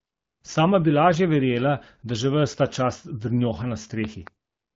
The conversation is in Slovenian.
Sama bi laže verjela, da že ves ta čas drnjoha na strehi.